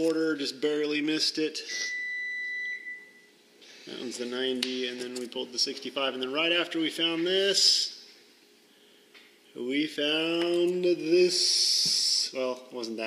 quarter, just barely missed it. That one's the 90, and then we pulled the 65. And then right after we found this, we found this. Well, it wasn't that,